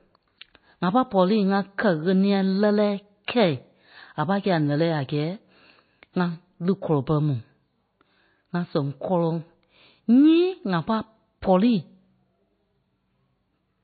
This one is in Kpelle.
ŋa pâi pɔ̂rii ŋá kɛ ɣéniɛ lɛ́lɛɛ kɛ̂i a pâi kɛ̂i a nɛ́lɛɛ a gɛ́ɛ ŋá lí kɔlɔ pɛrɛ mu ŋá sɛŋ kɔ́lɔŋ nyíi ŋa pâi pɔ̂rii